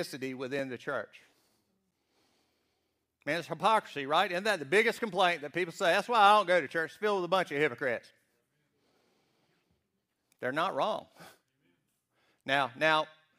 within the church. Man, it's hypocrisy, right? Isn't that the biggest complaint that people say? That's why I don't go to church. It's filled with a bunch of hypocrites. They're not wrong. Now, now,